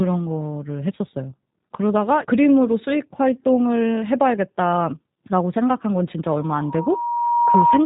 그런 거를 했었어요. 그러다가 그림으로 수익 활동을 해봐야겠다라고 생각한 건 진짜 얼마 안 되고 그